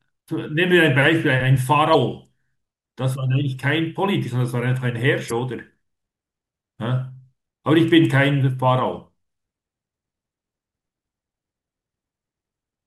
so- nehmen wir ein Beispiel, ein Pharao. Das war eigentlich kein Politiker, sondern das war einfach ein Herrscher, oder? Ja. Aber ich bin kein Pharao.